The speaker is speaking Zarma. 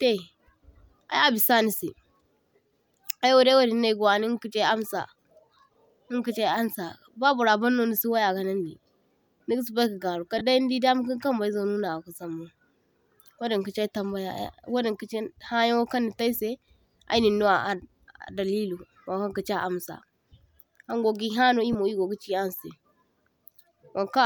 tai ayabisa nisai aywo dai wadinno aygawani inga kachi ay amsa, inga kachi amsa, ba burra banno nisi waya ganaŋ di niga sobaika garu kadday nidi dam aka kambaizo inga nagu kasambu, wadin kachi ay tambaya ay wadin kachi ayhayawo kaŋ nitaisai ayninno a ham a dalilo wankan kachi a amsa angogihano e mo’go chi’ansai wankaŋ